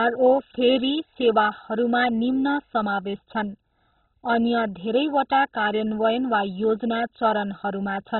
Ferry सेवाहरूमा निम्न समावेश छन्, अन्य धेरैवटा कार्यान्वयन वा योजना चरणहरूमा छन्।